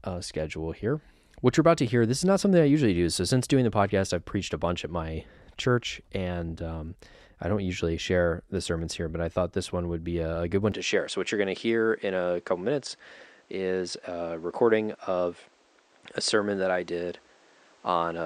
uh, schedule here what you're about to hear, this is not something I usually do. So since doing the podcast, I've preached a bunch at my church, and um, I don't usually share the sermons here, but I thought this one would be a good one to share. So what you're going to hear in a couple minutes is a recording of a sermon that I did on a